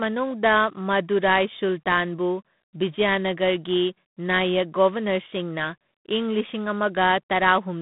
ꯃꯅꯨꯡꯗ ꯃꯗꯨꯔꯥꯏ ꯁꯨꯂꯇꯥꯟꯕꯨ ꯕꯤꯖꯌꯅꯒꯔꯒꯤ ꯅꯥꯌꯛ ꯒꯕꯔꯅꯔꯁꯤꯡꯅ ꯢꯪ ꯂꯤꯁꯤꯡ ꯑꯃꯒ ꯇꯔꯥꯍꯨꯝꯗꯣꯢ